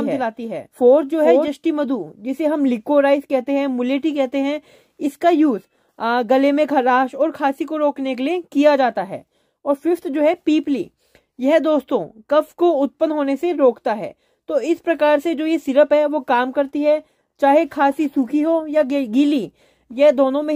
दिलाती है फोर्थ जो है यष्टि मधु जिसे हम लिकोराइस कहते हैं मुलेटी कहते हैं इसका यूज गले में खराश और खांसी को रोकने के लिए किया जाता है और फिफ्थ जो है पीपली यह दोस्तों कफ को उत्पन्न होने से रोकता है तो इस प्रकार से जो ये सिरप है वो काम करती है चाहे खांसी सूखी हो या गीली यह दोनों में